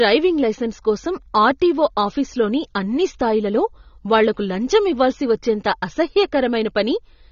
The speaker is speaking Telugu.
డ్రైవింగ్ లైసెన్స్ కోసం ఆర్టీఓ ఆఫీసులోని అన్ని స్థాయిలలో వాళ్ళకు లంచం ఇవ్వాల్సి వచ్చేంత అసహ్యకరమైన పని,